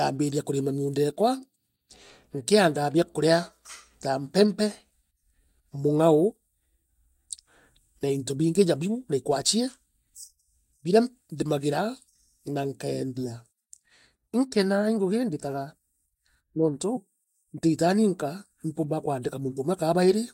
Ndaambiria kurima miunda eekwa nkiaedaa biakuria ja mpeempe mung’ao na into biingi ja biu na ikwachieb bira ndimagira na nkeedia inkenaa i ngugi ii ndituga nuntu ntifaa ninka, impembaa kuandika muntu umwe ka bairi